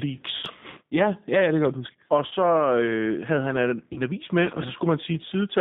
Vivelleaks. Ja, ja, ja, det kan du huske. Og så øh, havde han en, en avis med, og så skulle man sige et sidetal,